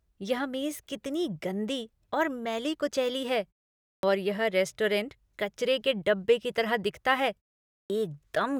यह मेज कितना गंदी और मैली कुचैली है और यह रेस्टोरेंट कचरे के डिब्बे की तरह दिखता है, एकदम